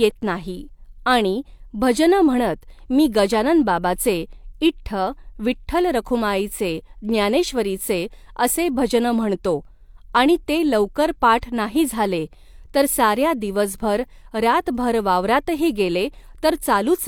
येत नाही आणि भजनं म्हणत मी गजानन बाबाचे इठ्ठ विठ्ठल रखुमाईचे ज्ञानेश्वरीचे असे भजनं म्हणतो, आणि ते लवकर पाठ नाही झाले, तर साऱ्या दिवसभर रातभर वावरातही गेले तर चालूच